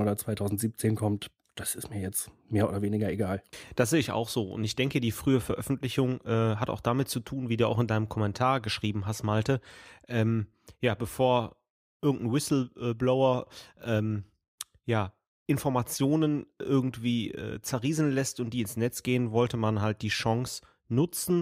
oder 2017 kommt, das ist mir jetzt mehr oder weniger egal. Das sehe ich auch so. Und ich denke, die frühe Veröffentlichung äh, hat auch damit zu tun, wie du auch in deinem Kommentar geschrieben hast, Malte. Ähm, ja, bevor irgendein Whistleblower ähm, ja Informationen irgendwie äh, zerriesen lässt und die ins Netz gehen, wollte man halt die Chance nutzen